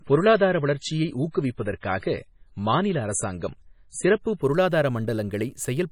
பொருளாதார வளர்ச்சியை ஊக்குவிப்பதற்காக மாநில அரசாங்கம் சிறப்பு பொருளாதார மண்டலங்களை